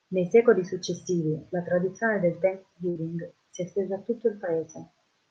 Nei secoli successivi la tradizione del "Thanksgiving" si estese a tutto il Paese.